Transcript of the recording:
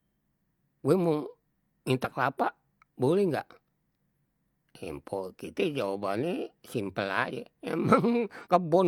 gue mau minta kelapa, boleh enggak, mpok kite jawabannye simpel aje, emang kebun